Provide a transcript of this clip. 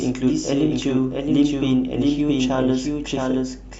This Year include Elim Chew Lim Pin and Hugh Charles